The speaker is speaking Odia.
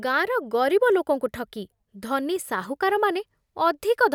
ଗାଁର ଗରିବ ଲୋକଙ୍କୁ ଠକି ଧନୀ ସାହୁକାରମାନେ ଅଧିକ